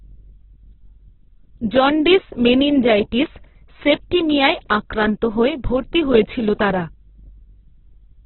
jaundice meningitis সেপ্টিমিয়ায় আক্রান্ত হয়ে ভর্তি হয়েছিল তারা